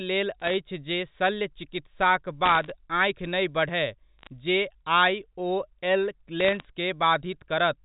लेल अछि जे शल्य चिकित्साक बाद आँखि नहि बढ़य जे आईओएल लेन्स के बाधित करत।